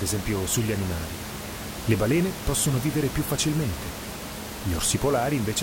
esempio sugli animali. Le balene possono vivere più facilmente gli orsi polari invece